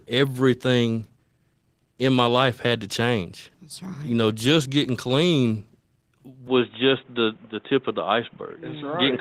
everything in my life had to change. That's right. You know, just getting clean was just the the tip of the iceberg. That's mm-hmm. right. Getting